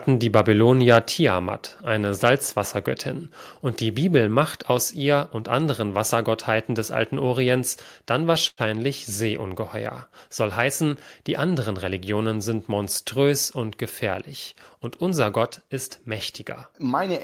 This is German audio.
die Babylonier Tiamat, eine Salzwassergöttin, und die Bibel macht aus ihr und anderen Wassergottheiten des alten Orients dann wahrscheinlich Seeungeheuer. Soll heißen, die anderen Religionen sind monströs und gefährlich, und unser Gott ist mächtiger. Meine